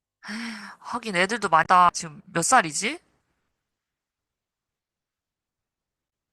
하긴 애들도 많이 컸겠다. 지금 몇 살이지?